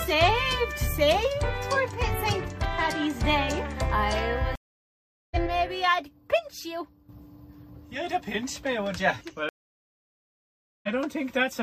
saved, saved for St. Paddy's Day. I was thinking maybe I'd pinch you. You'd a pinch me, would you? Well, don't think that's a